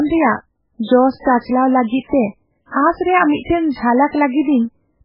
ᱨᱮᱭᱟᱜ ᱡᱚᱥ ᱪᱟᱪᱟᱞᱟᱣ ᱞᱟᱹᱜᱤᱫᱛᱮ ᱟᱸᱥ ᱨᱮᱭᱟᱜ ᱢᱤᱫᱴᱟᱝ ᱡᱷᱟᱞᱟᱠ ᱞᱟᱹᱜᱤᱫᱤᱧ